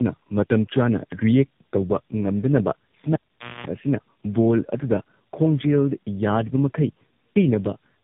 ꯑꯗꯨꯅ ꯃꯇꯝ ꯆꯥꯅ ꯔꯤꯑꯦꯛꯠ ꯇꯧꯕ ꯉꯝꯗꯅꯕ ꯁ꯭ꯃꯥꯁꯤꯡ ꯑꯁꯤꯅ ꯕꯣꯜ ꯑꯗꯨꯗ ꯈꯣꯡꯖꯦꯜ ꯌꯥꯔꯤꯕꯃꯈꯩ ꯄꯤꯅꯕ